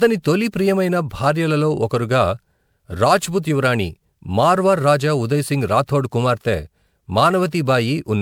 అతని తొలి ప్రియమైన భార్యలలో ఒకరుగా రాజ్పుత్ యువరాణి, మార్వార్ రాజా ఉదయ్ సింగ్ రాథోడ్ కుమార్తె మానవతీ బాయి